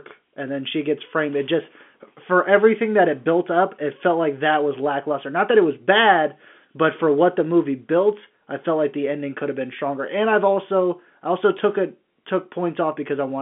and then she gets framed. It just for everything that it built up, it felt like that was lackluster. Not that it was bad, but for what the movie built, I felt like the ending could have been stronger. And I've also I also took it took points off because I wanted